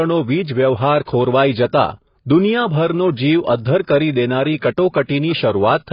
વીજ વ્યવહાર ખોરવાઈ જતા, દુનિયાભરનો જીવ અધ્ધર કરી દેનારી કટોકટીની શરૂઆત